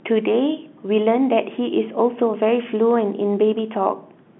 today we learned that he is also very fluent in baby talk